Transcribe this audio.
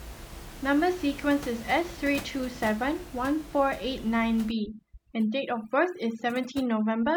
number sequence is S three two seven one four eight nine B and date of birth is seventeen November